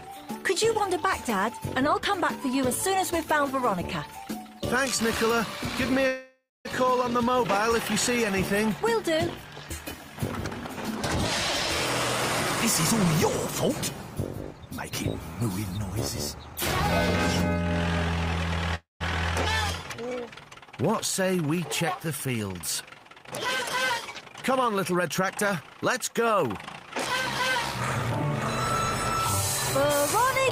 Could you wander back, Dad, and I'll come back for you as soon as we've found Veronica. Thanks, Nicola. Give me a call on the mobile if you see anything. Will do. This is all your fault. Making mooing noises. What say we check the fields? Come on, little red tractor. Let's go.